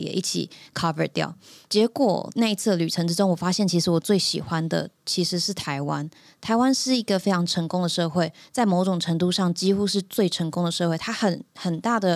也一起 cover 掉。结果那一次旅程之中，我发现其实我最喜欢的。其实是台湾，台湾是一个非常成功的社会，在某种程度上，几乎是最成功的社会。它很很大的